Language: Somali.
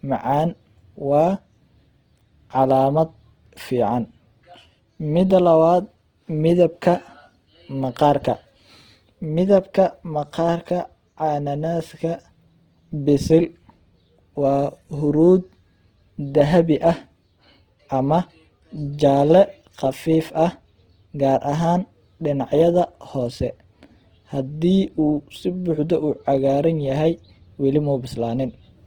macaan waa calaamad fican, mida labaad midabka maqarka, midabka maqarka cananaaska bisil waa huruud dahabi ah ama jaale qafiif ah, gaar ahaan dinacyada Hoose, hadii uu si buuxdo u cagaaran yahay weli muu bislanin.